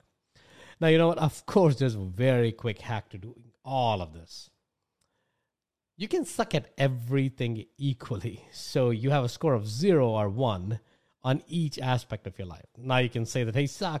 now you know what of course there's a very quick hack to doing all of this you can suck at everything equally so you have a score of zero or one on each aspect of your life now you can say that hey saket